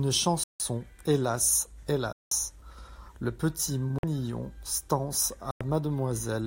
Chanson : «Hélas ! Hélas !…» Le petit moinillon, stances à Mademoiselle